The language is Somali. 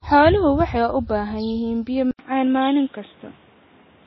Xooluhu waxay u baahan yihiin biyo macaan maalin kasta.